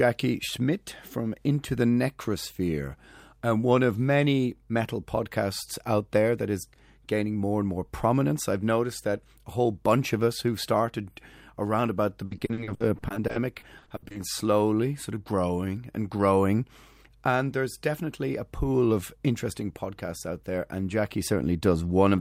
Jackie Schmidt from Into the Necrosphere, and one of many metal podcasts out there that is gaining more and more prominence. I've noticed that a whole bunch of us who started around about the beginning of the pandemic have been slowly sort of growing and growing. And there's definitely a pool of interesting podcasts out there, and Jackie certainly does one of